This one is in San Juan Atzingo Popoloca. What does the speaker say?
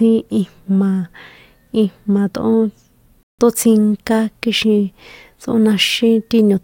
sin ijma̱, ijma̱ tꞌó, tótsinká kixin tsꞌónaxín ti